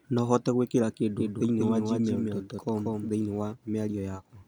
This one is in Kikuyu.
No ũhote gũĩkĩra kĩndũ thĩinĩ wa gmail dot com thĩinĩ wa mĩarĩo yakwa